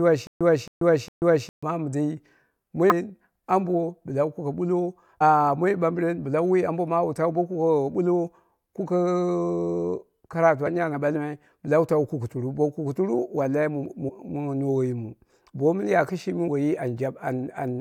mamu dei mono ɓambɨren, ambo bɨla wu kuke ɓullo a moiɓamɓɨren bɨla wu wi ambo maamu tawu bo kuke ɓullo, kukee karatu anya ana ɓalmai bɨla wu tawu kukuturu bowu kukuturu wallahi mɨ nowe yimau bo womin ya kɨshimiu woiyi an jaɓɨma